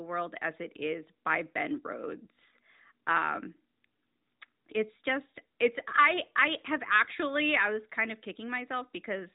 World as It Is by Ben Rhodes. Um, it's just it's i i have actually i was kind of kicking myself because